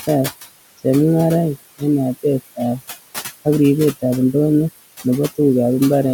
chemungaraik en yatetab ak ribetab indonyo nebo tugukab imbarenik